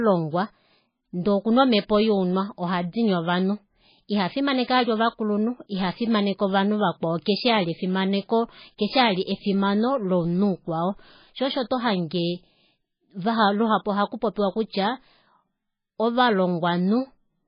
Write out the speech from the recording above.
alongwa ndee okuna omepo younwa ohadini ovanhu ihafimaneke vali ovakulunhu ihafimaneke ovanhu vakwao keshi vali efimaneko keshi vali efimano lomunhu mukwao shoo osho tohange vahapu luhapu ohakupopiwa kutya ovalongwanhu